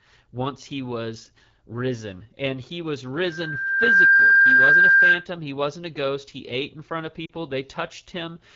once he was risen. And he was risen physically. He wasn't a phantom, he wasn't a ghost. He ate in front of people, they touched him.